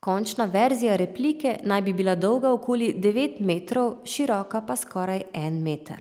Končna verzija replike naj bi bila dolga okoli devet metrov, široka pa skoraj en meter.